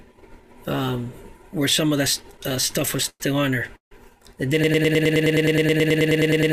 Um, where some of that uh, stuff was still on there. It didn't